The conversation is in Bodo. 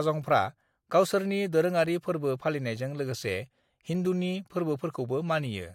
हाजंफ्रा गावसोरनि दोरोङारि फोरबो फालिनायजों लोगोसे हिंदूनि फोरबोफोरखौबो मानियो।